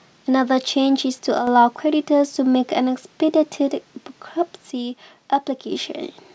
another change is to allow creditors to make an expedited application